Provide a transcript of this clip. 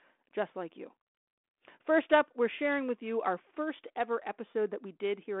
just like you. First up, we're sharing with you our first ever episode that we did here